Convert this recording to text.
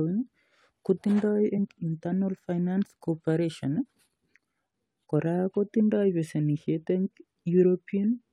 borrowing ko tindai en Internal finance Cooperation. Kora ko tindai pesenishet eng' European